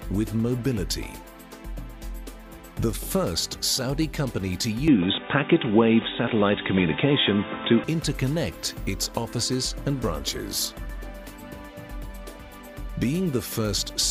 with mobility. The first Saudi company to use packet wave satellite communication to interconnect its offices and branches. Being the first